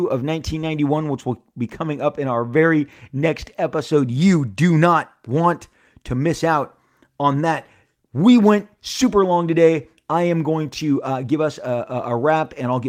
of 1991, which will be coming up in our very next episode. You do not want to miss out on that. We went super long today. I am going to uh, give us a, a, wrap and I'll get